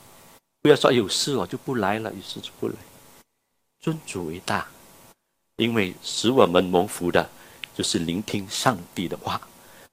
不要说有事我就不来了，有事就不来。尊主为大，因为使我们蒙福的，就是聆听上帝的话；